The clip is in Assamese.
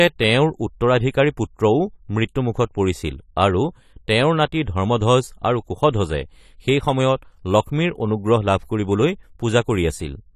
তেওঁৰ উত্তৰাধিকাৰী-পুত্ৰও মৃত্যুমুখত পৰিছিল, আৰু তেওঁৰ নাতি ধৰ্মধ্বজ আৰু কুশধ্বজে সেই সময়ত লক্ষ্মীৰ অনুগ্ৰহ লাভ কৰিবলৈ পূজা কৰি আছিল।